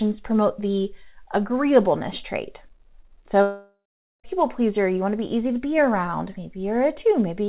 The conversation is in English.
promote the agreeableness trait. So people pleaser, you want to be easy to be around. Maybe you're a two, maybe